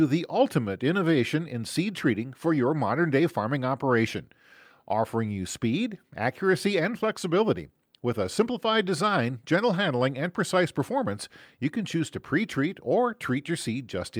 the ultimate innovation in seed treating for your modern day farming operation, offering you speed, accuracy, and flexibility. With a simplified design, gentle handling, and precise performance, you can choose to pre treat or treat your seed just